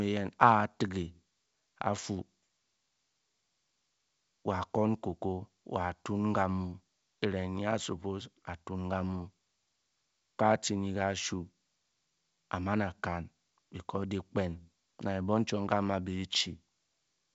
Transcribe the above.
eyan ké á tege a'fu wo-akwon cocoa a' tun ke mu' kirung nyi ka ahu a' man a' kan because dyikpen nang ebong chwon nkyi a'ma be-chi.